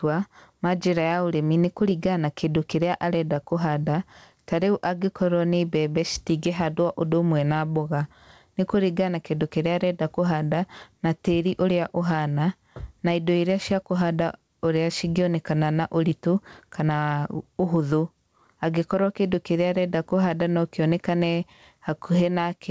ma njĩra ya ũrĩmi, nĩ kũringana na kĩndũ kĩrĩa arenda kũhanda, tarĩu angĩkorwo nĩ mbembe, citingĩhandwo ũndũ ũmwe na mboga, nĩ kũringana na kindũ kĩrĩa arenda kũhanda, na tĩri ũrĩa ũhana na indo iria cia kũhanda ũrĩa ciongĩonekana na ũritũ kanaaa ũhũthũ, angĩkorwo kĩndũ kĩrĩa arenda kũhanda no kĩonekane hakuhĩ nake